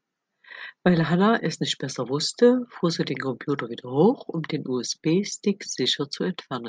Weil Hanna es nicht besser wusste, fuhr sie den Computer wieder hoch, um den USB-Stick sicher zu entfernen.